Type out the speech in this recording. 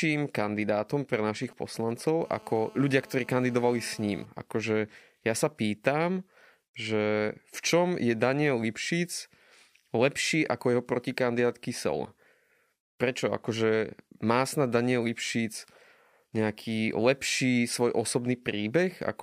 kandidátom pre našich poslancov ako ľudia, ktorí kandidovali s ním. Akože ja sa pýtam, že v čom je Daniel Lipšic lepší ako jeho protikandidát Kysel. Prečo? Akože má snad Daniel Lipšic nejaký lepší svoj osobný príbeh,